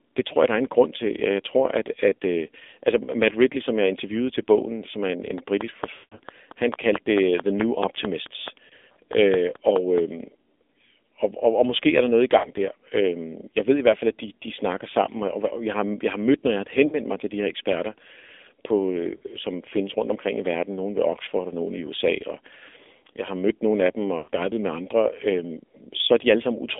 det tror jeg, der er en grund til. Jeg tror, at, at øh, altså Matt Ridley, som jeg interviewede til bogen, som er en, en britisk forfatter, han kaldte det The New Optimists. Øh, og, øh, og, og, og måske er der noget i gang der. Øhm, jeg ved i hvert fald, at de, de snakker sammen, og, jeg, har, jeg har mødt, når jeg har henvendt mig til de her eksperter, på, øh, som findes rundt omkring i verden, nogen ved Oxford og nogen i USA, og jeg har mødt nogle af dem og skypet med andre, øh, så er de alle sammen